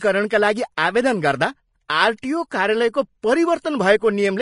पञ्जीकरणका लागि आवेदन गर्दा आरटिओ कार्यालयको परिवर्तन भएको नियमले